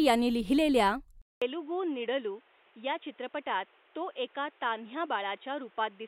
यांनी लिहिलेल्या 'वेलुगु नीडलू' या चित्रपटात तो एका तान्ह्या बाळाच्या रूपात